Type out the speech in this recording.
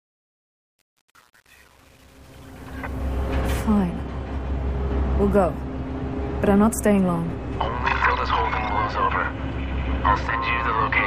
She hates Kruger too. Fine. We'll go. But I'm not staying long. Only until this whole thing blows over. I'll send you the